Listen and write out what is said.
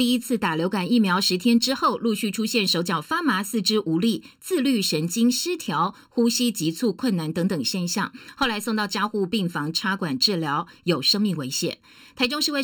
第一次打流感疫苗十天之后，陆续出现手脚发麻、四肢无力、自律神经失调、呼吸急促困难等等现象。后来送到加护病房插管治疗，有生命危险。台中市卫